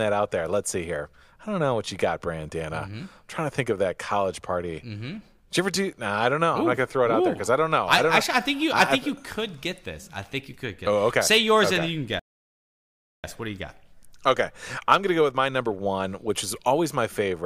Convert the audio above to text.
that out there. Let's see here. I don't know what you got, Brandana. Mm-hmm. I'm trying to think of that college party. Mm-hmm. Did you ever do? Nah, I don't know. Ooh, I'm not gonna throw it out there because I don't know. I, I don't actually, I think you. I, I think you could get this. I think you could get. Oh, okay. Say yours okay. and you can guess. What do you got? Okay, I'm gonna go with my number one, which is always my favorite